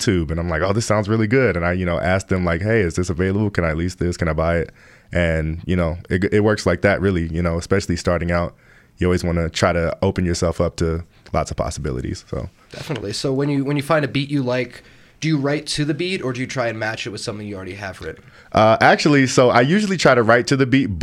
YouTube, and I'm like, oh, this sounds really good, and I you know ask them like, hey, is this available? Can I lease this? Can I buy it? And you know, it, it works like that really. You know, especially starting out, you always want to try to open yourself up to lots of possibilities. So definitely. So when you when you find a beat you like, do you write to the beat or do you try and match it with something you already have written? Uh, actually, so I usually try to write to the beat,